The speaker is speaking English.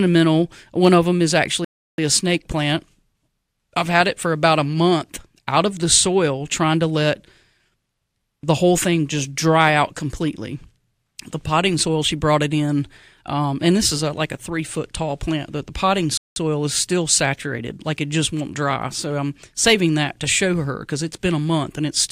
sentimental. One of them is actually a snake plant. I've had it for about a month out of the soil, trying to let the whole thing just dry out completely the potting soil she brought it in um, and this is a, like a three foot tall plant that the potting soil is still saturated like it just won't dry so i'm saving that to show her because it's been a month and it's